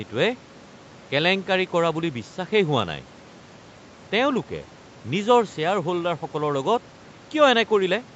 কেলেংকাৰী কৰা বুলি বিশ্বাসেই হোৱা নাই। তেওঁলোকে নিজৰ শ্বেয়াৰহোল্ডাৰসকলৰ লগত কিয় এনে কৰিলে?